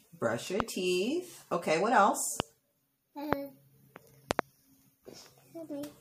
Brush your teeth. Okay, what else? Uh, tell me,